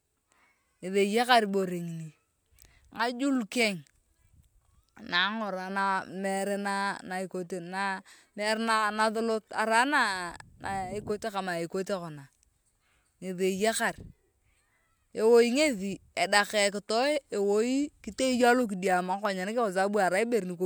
ngethi eyakar ibore ngini ngajul keng naangora meere na ikote kama ikore mere nathulut arain aa na ikote ikote kama ikote kona ngethi eyakar ewoi ngethi edaka ekitoe ewoi kite yong kotere arai ibore